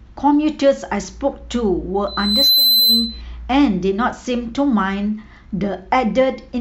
commuters I spoke to were understanding and did not seem to mind the added